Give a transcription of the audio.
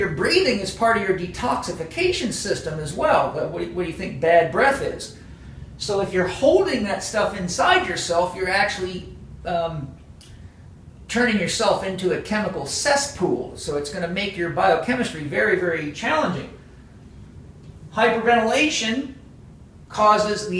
your breathing is part of your detoxification system as well. But what do, you, what do you think bad breath is? So if you're holding that stuff inside yourself, you're actually um, turning yourself into a chemical cesspool. So it's going to make your biochemistry very, very challenging. Hyperventilation causes the